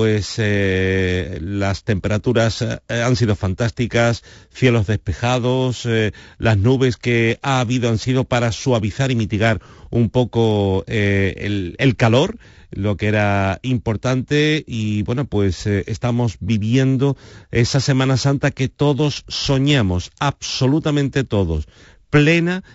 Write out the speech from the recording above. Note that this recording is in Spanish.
pues las temperaturas han sido fantásticas, cielos despejados, las nubes que ha habido han sido para suavizar y mitigar un poco eh, el, calor, lo que era importante y bueno, pues eh, estamos viviendo esa Semana Santa que todos soñamos, absolutamente todos plena